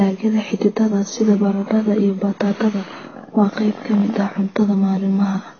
Dalagyada xididada sida baradhada iyo batatada waa qayb ka mid ah cuntada maalinlaha ah.